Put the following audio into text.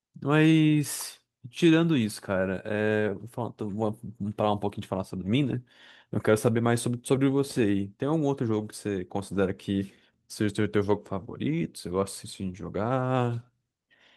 Mas, tirando isso, cara, é, vou falar, tô- vou vamos parar um pouquinho de falar sobre mim, né? Eu quero saber mais sobre, sobre você aí. Tem algum outro jogo que você considera que seja o teu, teu jogo favorito? Você gosta assim, de jogar?